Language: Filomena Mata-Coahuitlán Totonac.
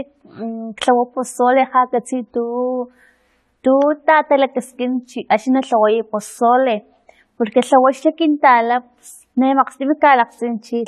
lhawa pozole ja katsi tu- tu tatalakaskin chi axni na tlaway pozole porque tlawa xa kintala pus ni makgstim kalakgtsin chi